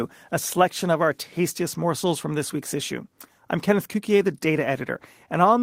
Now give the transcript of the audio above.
a selection of our tastiest morsels from this week's issue. I'm Kenneth Cukier, the data editor, and on